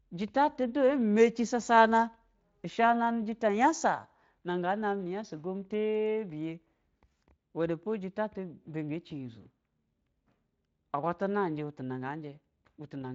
jita ta du emeci sasana i sha nani jɛta nyasa, nga layi nu nyasa som tɛbiyɛ i wɛ do jɛta ibɛ nga chi. Nyizo agwatana